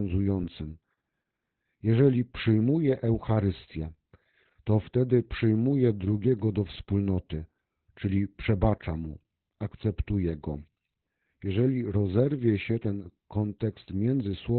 zobowiązującym. Jeżeli przyjmuje Eucharystię, to wtedy przyjmuje drugiego do wspólnoty, czyli przebacza mu, akceptuje go. Jeżeli rozerwie się ten kontekst między